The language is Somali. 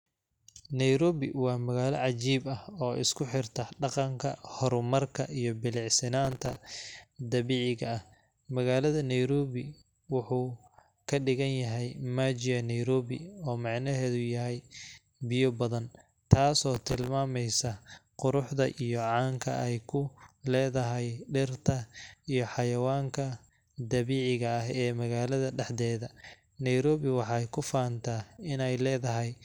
Nairobi waa magaalo cajiib ah oo isku xirta dhaqanka, horumarka, iyo bilicsanaanta dabiiciga ah. Magaca Nairobi wuxuu ka dhigan yahay Maji ya Nairobi oo micnaheedu yahay Biyo badan, taasoo tilmaamaysa quruxda iyo caanka ay ku leedahay dhirta iyo xayawaanka dabiiciga ah ee magaalada dhexdeeda. Nairobi waxay ku faantaa inay leedahay